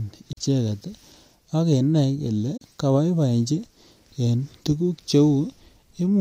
icheget ii ak kenoe kelee koboiboeji en tuguk che uu,